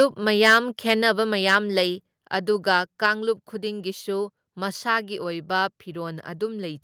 ꯃꯌꯥꯝ ꯈꯦꯟꯅꯕ ꯃꯌꯥꯝ ꯂꯩ, ꯑꯗꯨꯒ ꯀꯥꯡꯂꯨꯞ ꯈꯨꯗꯤꯡꯒꯤꯁꯨ ꯃꯁꯥꯒꯤ ꯑꯣꯏꯕ ꯐꯤꯔꯣꯟ ꯑꯗꯨꯝ ꯂꯩꯖꯩ꯫